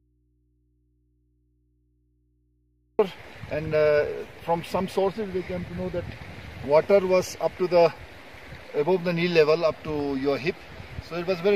and from some sources we came to know that water was up to the above the knee level up to your hip so it was very